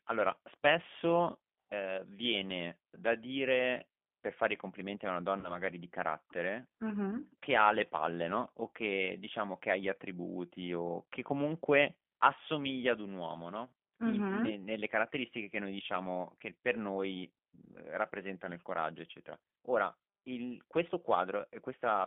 Allora, spesso eh, viene da dire per fare i complimenti a una donna magari di carattere mm-hmm. che ha le palle, no? O che diciamo che ha gli attributi o che comunque assomiglia ad un uomo, no? Mm-hmm. In, ne, nelle caratteristiche che noi diciamo che per noi mm, rappresentano il coraggio, eccetera. Ora, il, questo quadro e questa,